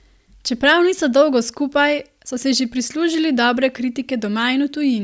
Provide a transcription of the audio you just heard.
Čeprav niso dolgo skupaj, so si že prislužili dobre kritike doma in v tujini.